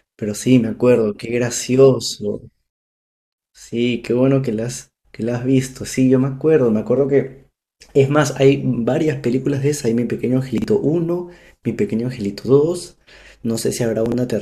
Pero sí, me acuerdo, qué gracioso. Sí, qué bueno que la has, que la has visto. Sí, yo me acuerdo, me acuerdo que... Es más, hay varias películas de esa. Hay Mi Pequeño Angelito uno, Mi Pequeño Angelito dos. No sé si habrá una